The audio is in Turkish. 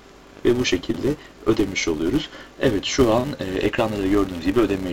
Ve bu şekilde ödemiş oluyoruz. Evet şu an e, ekranda da gördüğünüz gibi ödeme